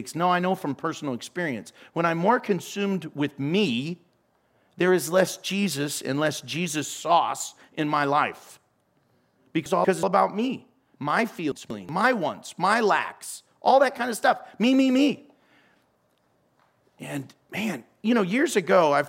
No, I know from personal experience. When I'm more consumed with me, there is less Jesus and less Jesus sauce in my life because it's all about me, my feelings, my wants, my lacks all that kind of stuff. Me, me, me. And man, you know, years ago, I've